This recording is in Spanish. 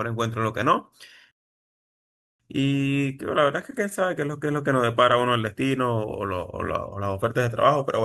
encuentro lo que no, y que la verdad es que quién sabe qué es lo que es lo que nos depara a uno el destino o, lo- o la- o las ofertas de trabajo, pero